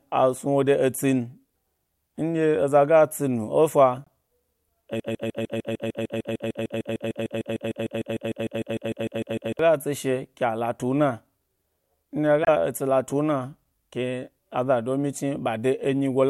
a snuwode etsin nɗye eza ga etsi nu efa aga etsi she la tuna nɗye aga itsi la tuna ke azado myichni ɓa de enyi gda